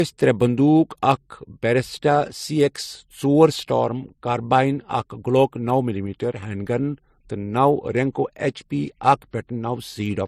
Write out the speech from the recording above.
ٲس ترٛےٚ بندوٗق اکھ بیریٹا سی ایکس ژور سٹارم کارباین، اکھ گلوک نوَ ملی میٹر ہینڈگن، تہٕ نورینکو ایچ پی اکھ پیٹھ نوَ سیڈ